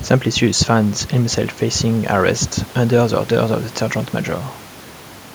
Simplicius finds himself facing arrest under the orders of the Sergeant-major.